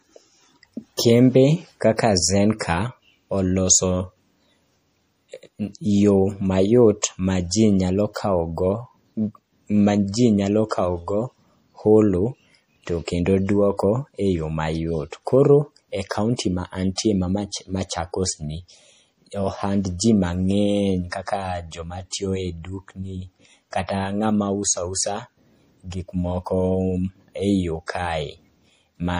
Kembe kaka Zenka oloso yo mayot ma ji nyalo kawogo holo to kendo dwoko e yo mayot. Koro e kaonti ma antie ma Machakosni, jo ohand ji mang'eny kaka jomatiyo e dukni kata ng'ama uso ausa gikmoko e yo kae, ma